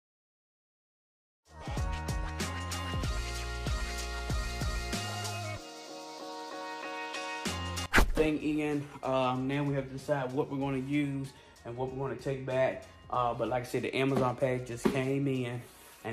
everything in. Um, now we have to decide what we're going to use and what we're going to take back. Uh, but like I said, the Amazon pack just came in. And